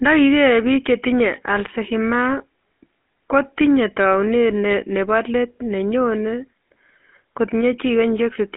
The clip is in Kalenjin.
Ndagigere biik che tinye alzehimers kpotinyee taunet nebaa late ne nyone kotinyee chii kenyishiek